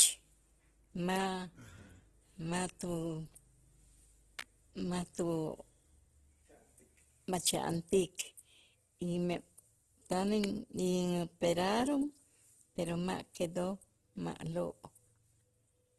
ma' ma' tu ma' tu ma' cha'antik y me tan in- y operaron ma' quedo ma'lo'.